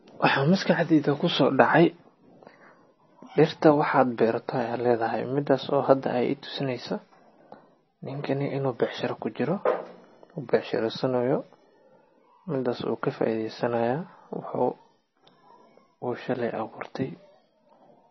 Waxa maskaxdeyda kusodacay, diirta waxad berato aya ledaxay, midas oo xada ay itusinayso, ninkani inu becshira kujiro, u becshireysonoyu midas uu kafaideysanaya wuxu u shaley aburtey,